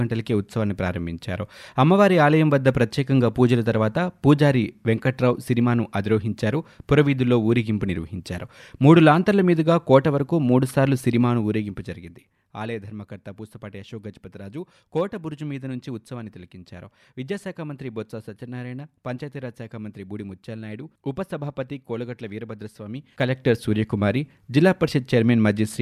గంటలకే ఉత్సవాన్ని ప్రారంభించారు అమ్మవారి ఆలయం వద్ద ప్రత్యేకంగా పూజల తర్వాత పూజారి వెంకట్రావు సిరిమాను అధిరోహించారు పురవీధుల్లో ఊరేగింపు నిర్వహించారు మూడు లాంతర్ల మీదుగా కోట వరకు మూడుసార్లు సిరిమాను ఊరేగింపు జరిగింది ఆలయ ధర్మకర్త పూసపాటి అశోక్ గజపతిరాజు కోట బురుజు మీద నుంచి ఉత్సవాన్ని తిలకించారు విద్యాశాఖ మంత్రి బొత్స సత్యనారాయణ పంచాయతీరాజ్ శాఖ మంత్రి బూడి ముత్యాలనాయుడు ఉపసభాపతి కోలగట్ల వీరభద్రస్వామి కలెక్టర్ కలెక్టర్ సూర్యకుమారి జిల్లా పరిషత్ చైర్మన్ మధ్య